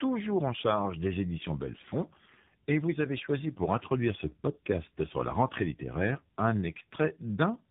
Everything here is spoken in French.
toujours en charge des éditions Belfond et vous avez choisi pour introduire ce podcast sur la rentrée littéraire un extrait d'un